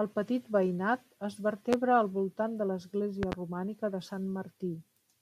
El petit veïnat es vertebra al voltant de l'església romànica de Sant Martí.